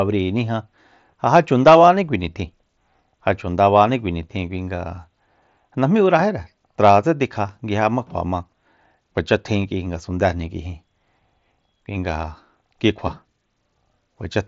abríiníjan ja já chu ndabani kui nitjin ja chu ndabaní kui nitjin nga najmí urajíre tratse tikja nguijema kjua ma kuacha tjin k'ui ngasundéjni k'ui jin kuinga ja kikjua kuacha